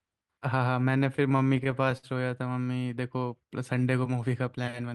हाँ हाँ मैंने फिर मम्मी के पास रोया था मम्मी देखो संडे को मूवी का प्लान